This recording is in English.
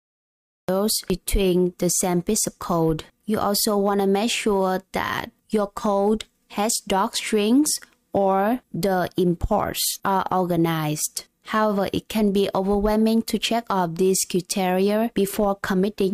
styles between the same piece of code. You also want to make sure that your code has docstrings or the imports are organized. However, it can be overwhelming to check off these criteria before committing